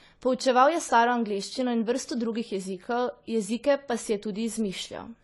Poučeval je staro angleščino in vrsto drugih jezikov, jezike pa si je tudi izmišljal.